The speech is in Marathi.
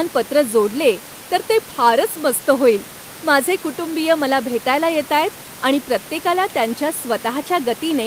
वर्तमानपत्र जोडले तर ते फारच मस्त होईल! माझे कुटुंबीय मला भेटायला येतायत आणि प्रत्येकाला त्यांच्या स्वतःच्या गतीने